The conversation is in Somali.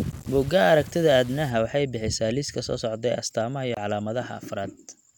Bugaa aragtida aDdanaha waxay bixisaa liiska soo socda ee astamaha iyo calaamadaha Paragangliomaka afraad